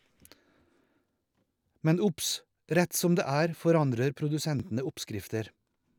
Men obs - rett som det er forandrer produsentene oppskrifter.